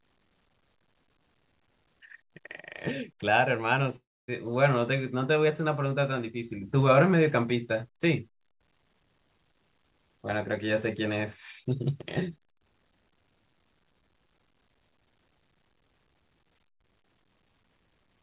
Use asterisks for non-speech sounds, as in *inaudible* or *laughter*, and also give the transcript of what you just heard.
Claro, hermano, o que, bueno, no te, no te voy a hacer una pregunta tan difícil. ¿Tu jugador es mediocampista? Sí. Bueno, creo que ya sé quién es. *laughs*